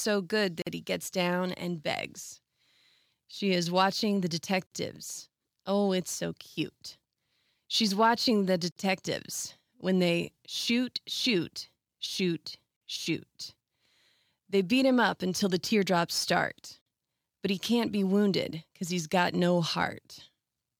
so good that he gets down and begs. She is watching the detectives. Oh, it's so cute. She's watching the detectives when they shoot, shoot, shoot, shoot. They beat him up until the teardrops start, but he can't be wounded because he's got no heart.